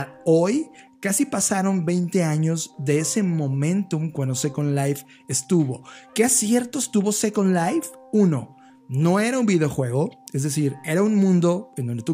a hoy, Casi pasaron 20 años de ese momentum cuando Second Life estuvo. ¿Qué aciertos tuvo Second Life? Uno, no era un videojuego, es decir, era un mundo en donde tú